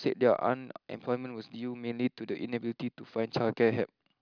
said their unemployment was due mainly to the inability to find childcare help